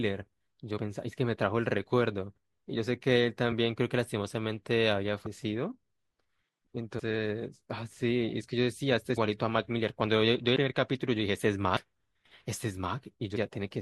Miller. Yo pensaba, es que me trajo el recuerdo. Y yo sé que él también, creo que lastimosamente había fallecido. Entonces, ah, sí, es que yo decía, este es igualito a Mac Miller. Cuando yo, yo vi el primer capítulo, yo dije, este es Mac, este es Mac. Y yo decía, tiene que